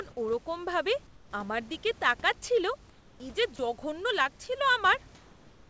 ওরকমভাবে আমার দিকে তাকাচ্ছিল, কি যে জঘন্য লাগছিল আমার!